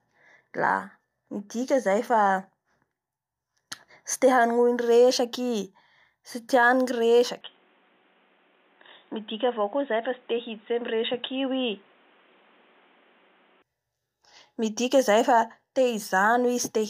la midika zay fa tsy te hanoy ny resaky i, tsy tiany ny resaky, midika avao koa zay fa tsy te hiditsy amin'ny resaky io i, midika zay fa te hijano i tsy te